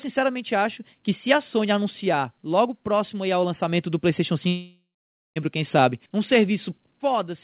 sinceramente acho que se a Sony anunciar logo próximo ao lançamento do PlayStation 5 novembro, quem sabe, um serviço foda